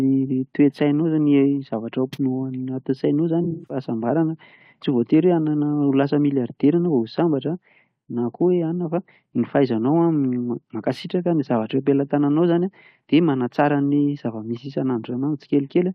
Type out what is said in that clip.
amin'ny toetsainao izany ny zavatra ao anatin'ny sainao izany ny fahasambarana. Tsy voatery hoe lasa milliardaire enao vao sambatra na koa hoe anona fa, ny fahaizanao mankasitraka ny zavatra eo ampelatananao izany dia manatsara ny zava-misy isan'andro tsikelikely an